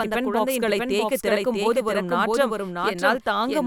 வந்த குழந்தையின் டிபன் பாக்ஸ்களை தேய்க்கத் திறக்கும் போது வரும் நாற்றம்